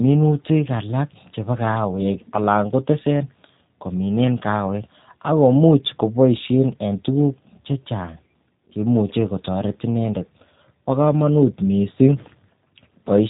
minutik alak chebo kaawek alan kotesen kominen kaawek akomuch koboishen en tukuk chechang cheimuche kotoret inendet. Bo komonut missing